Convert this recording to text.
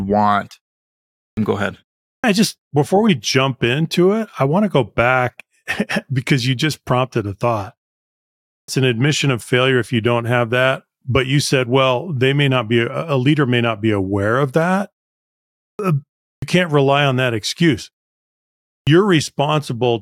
want Tim, go ahead. Yeah, just before we jump into it, I want to go back because you just prompted a thought. It's an admission of failure if you don't have that. But you said, well, they may not be, a leader may not be aware of that. uh, you can't rely on that excuse. You're responsible